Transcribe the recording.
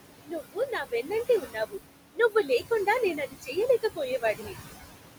నువ్వు నా వెన్నంటి ఉన్నావు! నువ్వు లేకుండా నేనది చేయలేకపోయేవాడిని.